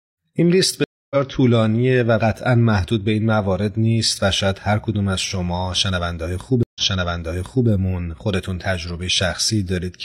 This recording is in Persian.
این لیست طولانیه و قطعا محدود به این موارد نیست و شاید هر کدوم از شما شنونده خوبمون خودتون تجربه شخصی دارید که